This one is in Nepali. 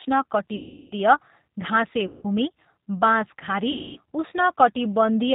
उष्णकटिबन्धीय घाँसे भूमि, बाँसघारी, उष्णकटिबन्धीय